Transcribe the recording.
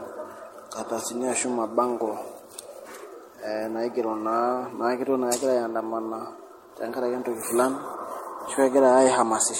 nkardasini ashu mabango ee naigero naa naake etiu naake egira aindamana tenkaraki lang' ashu egira ake aihamasisha